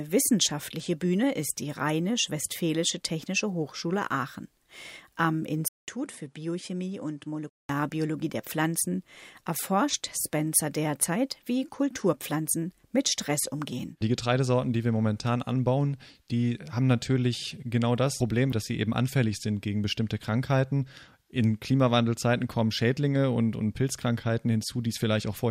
wissenschaftliche Bühne ist die Rheinisch-Westfälische Technische Hochschule Aachen. Am Institut für Biochemie und Molekularbiologie der Pflanzen erforscht Spencer derzeit, wie Kulturpflanzen mit Stress umgehen. Die Getreidesorten, die wir momentan anbauen, die haben natürlich genau das Problem, dass sie eben anfällig sind gegen bestimmte Krankheiten in Klimawandelzeiten kommen Schädlinge und, und Pilzkrankheiten hinzu, die es vielleicht auch vorher